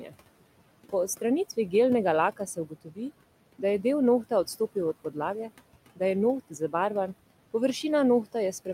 "Po odstranitvi gelnega laka se ugotovi, da je del nohta odstopil od podlage, da je noht zabarvan, površina nohta je